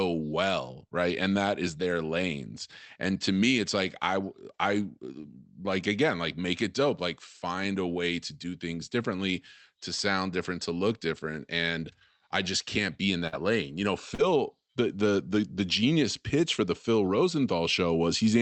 well, right? And that is their lanes. And to me, it's like I I like again like make it dope, like find a way to do things differently, to sound different, to look different, and I just can't be in that lane. You know, Phil the the the the genius pitch for the Phil Rosenthal show was he's